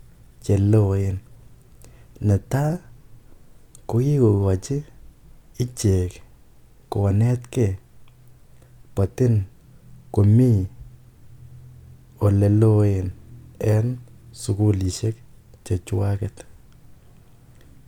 cheloen, netaa ko kikokochi ichek konetke motin komii eleloen en sukulishek chechwaket